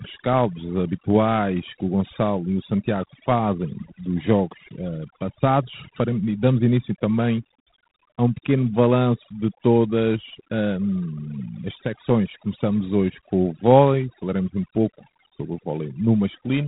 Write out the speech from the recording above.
rescaldos habituais que o Gonçalo e o Santiago fazem de, dos jogos uh, passados, faremos, damos início também a um pequeno balanço de todas um, as secções. Começamos hoje com o vôlei, falaremos um pouco sobre o vôlei no masculino